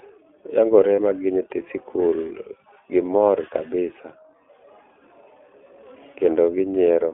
Yangore magi nyithi sikul ,gimor kabisa kendo ginyiero